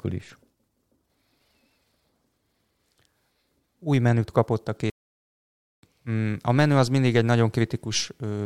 is. Új menüt kapott a készülék. Mm, a menü az mindig egy nagyon kritikus